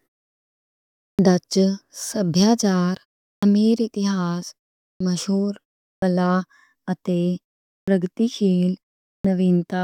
ڈچ ثقافت اپنی تاریخ، مشہور فلموں، اور ترقی پسند نوینتا